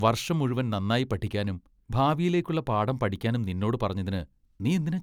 വർഷം മുഴുവൻ നന്നായി പഠിക്കാനും, ഭാവിയിലേക്കുള്ള പാഠം പഠിക്കാനും നിന്നോട് പറഞ്ഞതിന് നീ എന്തിനാ